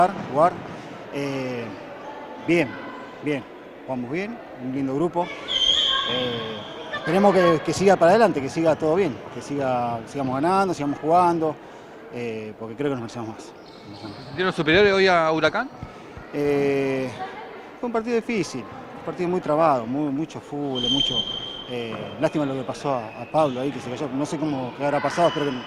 jugar. Eh, bien, bien, jugamos bien, un lindo grupo. Eh, que, siga para adelante, que siga todo bien, que siga, sigamos ganando, sigamos jugando, eh, porque creo que nos merecemos más. sintieron superiores hoy a Huracán? Eh, fue un partido difícil, un partido muy trabado, mucho fútbol, mucho, eh, lástima lo que pasó a, Pablo ahí, que se cayó. No sé cómo habrá pasado, espero que,